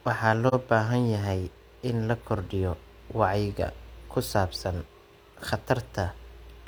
Waxa loo baahan yahay in la kordhiyo wacyiga ku saabsan khatarta